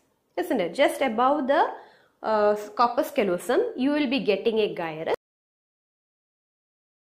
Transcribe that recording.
isn't it? Just above the uh, corpus callosum you will be getting a gyrus.